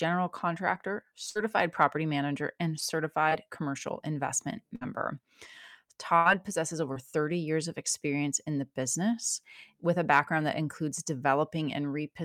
general contractor, certified property manager, and certified commercial investment member. Todd possesses over 30 years of experience in the business with a background that includes developing and